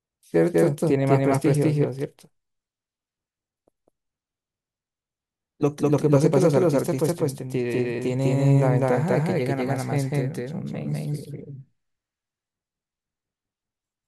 ¿Cierto? Tiene más prestigio, ¿cierto? Lo, que- lo que pasa es que los artistas pues ten- tie- tienen la ventaja de que llegan a más gente, ¿no? Son mainstream.